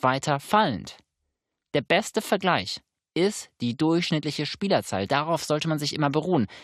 weiter fallend. Der beste Vergleich ist die durchschnittliche Spielerzahl. Darauf sollte man sich immer beruhen,